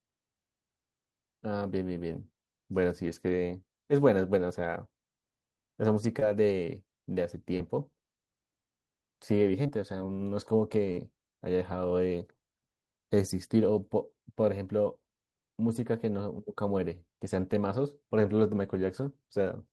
Ah, bien, bien, bien. Bueno, sí, es que es buena, es buena. O sea, esa música de, de hace tiempo sigue vigente. O sea, no es como que haya dejado existir o, po- por ejemplo, música que no, nunca muere, que sean temazos, por ejemplo, los de Michael Jackson. O sea,